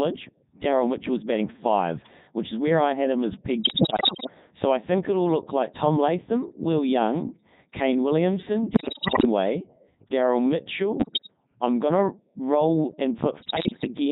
knowledge, Daryl Mitchell was batting five, which is where mm. I had him as pegged as well. So I think it'll look like Tom Latham, Will Young, Kane Williamson, Devon Conway, Daryl Mitchell. I'm gonna roll and put Faith again